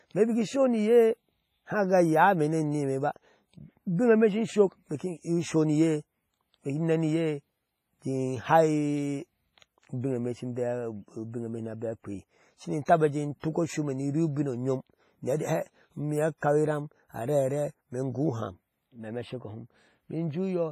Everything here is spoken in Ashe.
ime biki shoniye haka yaamene aniimeba usinneme inshiniye ime shi, neniye in hai ubinne ne shinbere keye shini ta kuko shume ni ii ubino yom ni hee eti umi a kauiram arere imee gu a meme asheko hum, ni jeh uyo